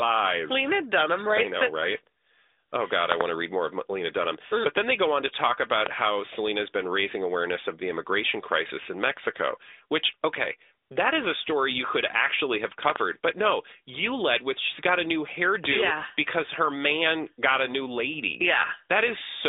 lies. Lena Dunham, right? I know, right? Oh God, I want to read more of Lena Dunham. Mm. But then they go on to talk about how Selena's been raising awareness of the immigration crisis in Mexico, which okay, that is a story you could actually have covered. But no, you led with she's got a new hairdo yeah. because her man got a new lady. Yeah. That is